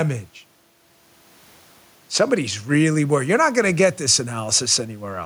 damage. Somebody's really worried. You're not going to get this analysis anywhere